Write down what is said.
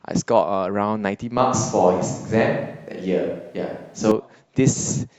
I scored around ninety marks for his exam that year ya so this